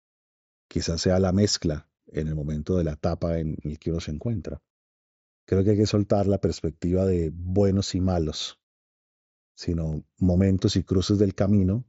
quizás sea la mezcla en el momento de la etapa en el que uno se encuentra. Creo que hay que soltar la perspectiva de buenos y malos, sino momentos y cruces del camino